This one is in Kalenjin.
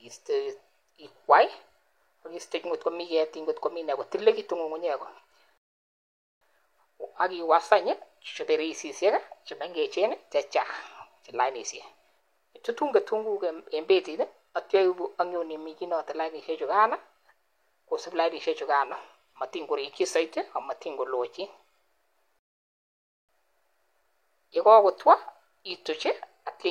istee ikwai ak istee ngot komii ketik ngot komii nee kotililekitun ngungunyek ak iwaas any chebereisishek chemengechen chechang lainishek, itutun ketunguik en betit akitio ibuu ak inyoiminchinote lainishek chukan kosip lainishe chukan motin korikyi soiti amatingolochin, yekokotwo ituch akitio